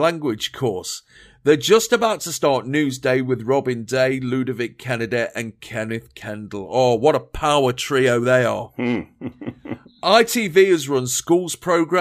language course. They're just about to start Newsday with Robin Day, Ludovic Kennedy, and Kenneth Kendall. Oh, what a power trio they are. Hmm. ITV has run schools programmes,